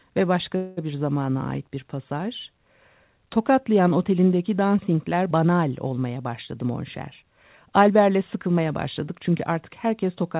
Ve başka bir zamana ait bir pasaj. Tokatlayan otelindeki dansingler banal olmaya başladı Monşer. Albert'le sıkılmaya başladık çünkü artık herkes